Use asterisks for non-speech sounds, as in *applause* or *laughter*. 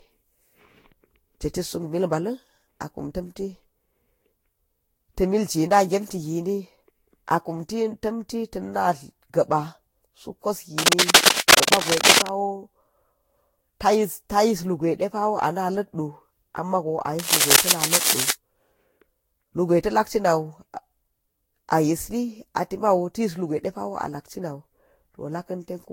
jetit suk mil ba̱la̱n akum tanti ta̱ milji na gemtigini aka tamti tin na ga̱ ɓa̱ suk kos gini ga̱ ba̱ gwe de pawo tayis, tayis ungwe depawo ana la̱ti’u amago a yis lugwe ta̱na la̱t’u lu gwe talak ana wo *hesitation* ayi atiman ta̱yis lugwe depa wo a lak cinau toh laka̱ ten